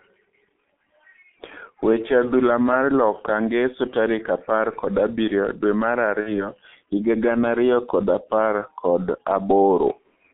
Weche adhula mar loka ngeso tarik apar kod abirio dwee mar ariyo higa gana ariyo kod apar kod aboro